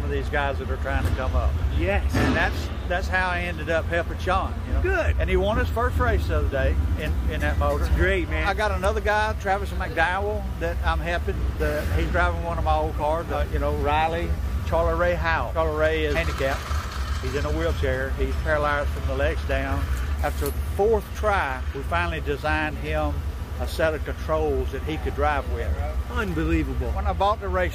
of these guys that are trying to come up. Yes. And that's that's how I ended up helping Shun. You know? Good. And he won his first race the other day in, in that motor. That's great, man. I got another guy, Travis McDowell, that I'm helping. The, he's driving one of my old cars, uh, you know, Riley, Charlie Ray Howell. Charlie Ray is handicapped. He's in a wheelchair. He's paralyzed from the legs down after fourth try, we finally designed him a set of controls that he could drive with. Unbelievable. When I bought the